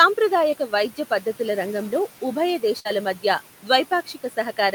సాంప్రదాయక వైద్య పద్ధతుల రంగంలో ఉభయ దేశాల మధ్య ద్వైపాక్షిక సహకారాన్ని